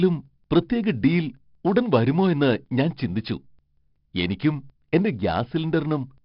പ്രത്യേക ഡീൽ ഉടൻ വരുമോ എന്ന് ഞാൻ ചിന്തിച്ചു. എനിക്കും എന്റെ ഗ്യാസ് സിലിണ്ടറിനും